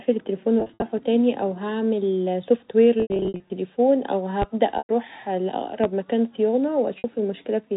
هقفل التليفون و افتحه تاني او هعمل سوفت وير للتليفون او هبدا اروح لأقرب مكان صيانه واشوف المشكله فين.